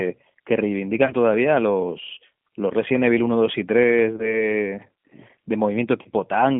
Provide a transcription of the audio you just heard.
reivindican todavía los, los Resident Evil 1, 2 y 3 de, de movimiento tipo tanque